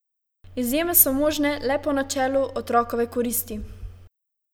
Izjeme so možne le po načelu otrokove koristi.